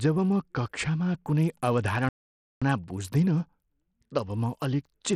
जब म कक्षामा कुनै अवधारणा बुझ्दिनँ तब म अलिक